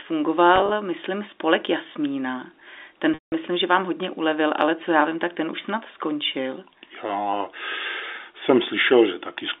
fungoval, myslím, spolek Jasmína. Ten myslím, že vám hodně ulevil, ale co já vím, tak ten už snad skončil. Já jsem slyšel, že taky